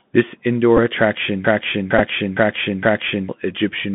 This indoor attraction Egyptian